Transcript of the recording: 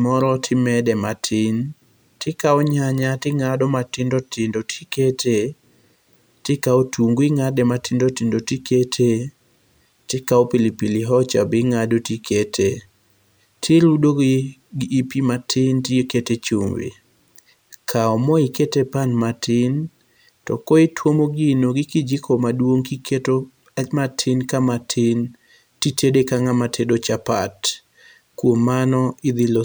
moro timede matin. Tikawo nyanya ting'ado matindo tindo tikete. Tikaw otungu ing'ade matindo tindo tikete. Tikaw pilipili hoho cha be ing'ado tikete. Tirudo gi pi matin tikete chumbi. Kaw mo ikete pan matin to koro itwomo gino gi kijiko maduong' kiketo matin ka matin titede ka ng'ama tedo chapat. Kuom mano idhi